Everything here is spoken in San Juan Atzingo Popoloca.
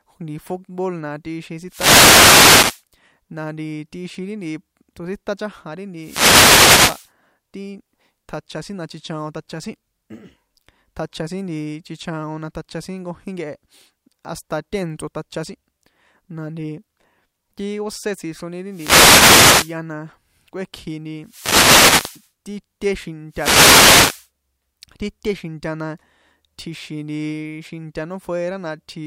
Nti futbol na tꞌixin chajan tsítan baske̱ na nti tꞌixin ri nti tsotsíta chajan ri nti juego a ti tsjacha sin na chichaon tjacha sin tjacha sin nti chichaon na tjacha sin nkojín nkehe hasta tèntso̱ tjacha sin na ti ósé tsixroni ri nti kuékꞌixin kia na kuékji ti té xinta tsixroni a ti té xinta na tji̱xi̱n nti xinta nó fuera na itji